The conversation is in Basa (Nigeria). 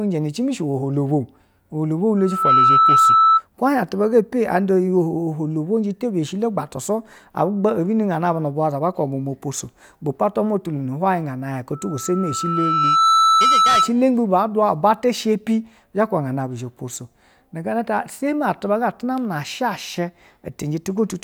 igene cime shi ohowboo oholoho hule ta zhe fusho, ko i hien atuba eoe anda voo eshilo gbatu su ebine ngana bubu uza bateu mamo tosho ibepo atwa mua otulo hwai ngana tugo seyi eshilo gbe oho hea eshilo gbe bata shepi bi zhe tuba nganabu zhe tuso semi, atuba gatuna na asha shɛ anje tutu